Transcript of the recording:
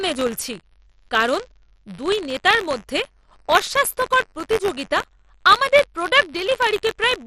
জ্বলছি কারণ দুই নেতার মধ্যে অস্বাস্থ্যকর প্রতিযোগিতা আমাদের প্রোজেক্ট ডেলিভারিকে প্রায়